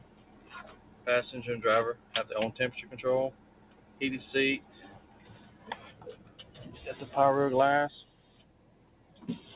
passenger and driver have their own temperature control, heated seat, got the power glass,